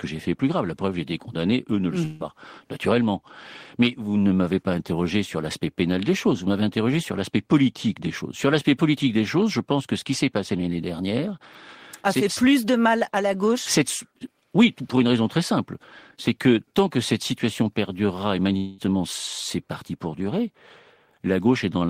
que j'ai fait est plus grave. La preuve, j'ai été condamné, eux ne le sont mhm. pas, naturellement. Mais vous ne m'avez pas interrogé sur l'aspect pénal des choses, vous m'avez interrogé sur l'aspect politique des choses. Sur l'aspect politique des choses, je pense que ce qui s'est passé l'année dernière... A fait plus de mal à la gauche oui, pour une raison très simple. C'est que tant que cette situation perdurera, et manifestement c'est parti pour durer, la gauche est dans